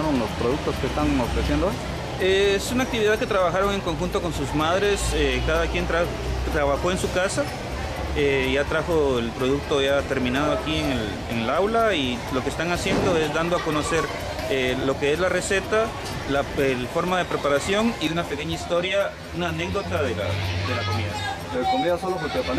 los productos que están ofreciendo eh, es una actividad que trabajaron en conjunto con sus madres, eh, cada quien trabajó en su casa, eh, ya trajo el producto ya terminado aquí en el, aula y lo que están haciendo es dando a conocer lo que es la receta, la forma de preparación y una pequeña historia, una anécdota de la, comida. ¿De comida solo jutiapanecas